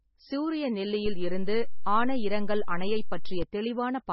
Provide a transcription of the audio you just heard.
சூரியநெல்லியில் இருந்து ஆனையிரங்கல் அணையைப் பற்றிய தெளிவான